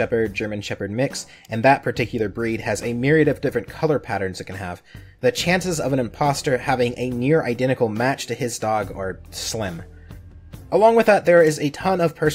Shepherd German Shepherd mix, and that particular breed has a myriad of different color patterns it can have, the chances of an imposter having a near identical match to his dog are slim. Along with that, there is a ton of personal